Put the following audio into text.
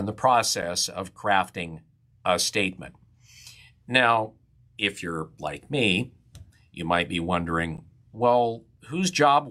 in the process of crafting a statement. Now, if you're like me, you might be wondering, well, whose job